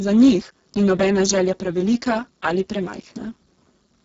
Za njih ni nobena želja prevelika ali premajhna.